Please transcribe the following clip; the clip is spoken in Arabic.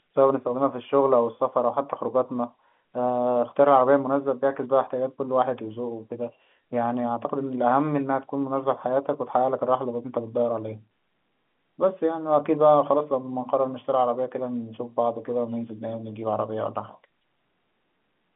سواء بنستخدمها في الشغل أو السفر أو حتى خروجاتنا آه اختيار العربية المناسبة بيعكس بقى احتياجات كل واحد وذوقه وكده يعني أعتقد إن الأهم إنها تكون مناسبة لحياتك وتحقق لك الراحة اللي أنت بتدور عليها بس يعني وأكيد بقى خلاص لما نقرر نشتري عربية كده نشوف بعض كده وننزل نجيب عربية ولا حاجة